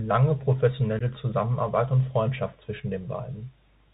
lange professionelle Zusammenarbeit und Freundschaft zwischen den beiden.